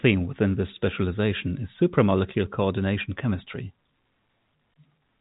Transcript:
theme within this specialization is supramolecular coordination chemistry.